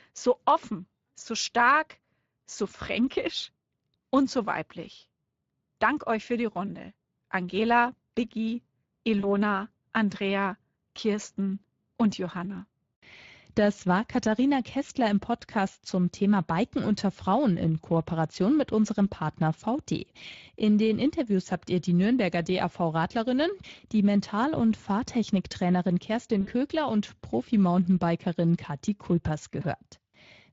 so offen, so stark, so fränkisch und so weiblich. Dank euch für die Runde. Angela, Biggie, Ilona, Andrea, Kirsten und Johanna. Das war Katharina Kessler im Podcast zum Thema Biken unter Frauen in Kooperation mit unserem Partner VD. In den Interviews habt ihr die Nürnberger DAV-Radlerinnen, die Mental- und Fahrtechniktrainerin Kerstin Kögler und Profi-Mountainbikerin Kathi Kulpers gehört.